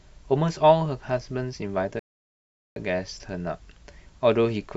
almost all her husband's invited guests turned up although he could